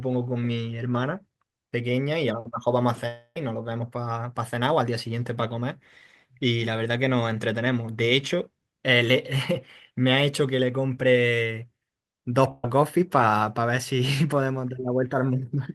pongo con mi hermana pequeña y a lo mejor vamos a y nos lo vemos para cenar o al día siguiente para comer. Y la verdad que nos entretenemos. De hecho, eh, le- me ha hecho que le compre dos pack coffee para ver si podemos dar la vuelta al mundo.